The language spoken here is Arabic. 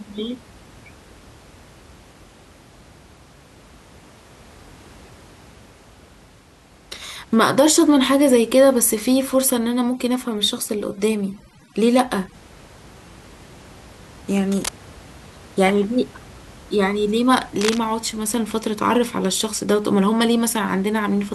غلط ما اقدرش اضمن حاجة زي كده بس في فرصة ان انا ممكن افهم الشخص اللي قدامي ليه لأ يعني يعني ليه يعني ليه ما ليه ما اقعدش مثلا فتره اتعرف على الشخص ده امال هم ليه مثلا عندنا عاملين